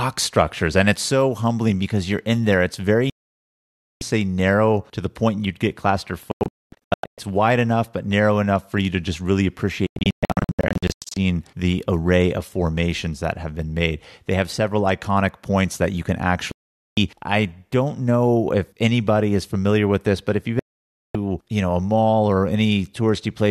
rock structures and it's so humbling because you're in there it's very say narrow to the point you'd get claustrophobic but it's wide enough but narrow enough for you to just really appreciate being down in there and just seeing the array of formations that have been made they have several iconic points that you can actually see i don't know if anybody is familiar with this but if you've to you know a mall or any touristy place